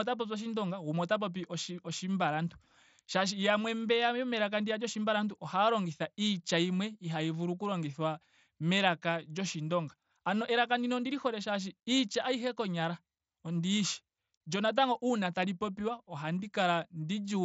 ota popi oshindonga gumwe ota popi oshi oshimbalantu. Shaashi yamwe mbeya yomelaka lyoshimbalantu ohaya longitha iitya yimwe ihaayi vulu oku longithwa melaka lyoshindonga. Ano elaka ndino ondili hole shaashi iitya ayihe konyala ondi yishi. Lyo natango uuna tali popiwa ohandi kala ndili